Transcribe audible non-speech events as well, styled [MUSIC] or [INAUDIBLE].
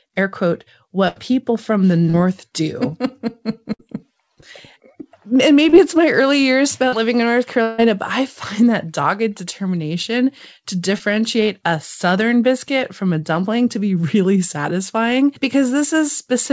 air quote, what people from the north do. [LAUGHS] and maybe it's my early years spent living in North Carolina, but I find that dogged determination to differentiate a southern biscuit from a dumpling to be really satisfying because this is specific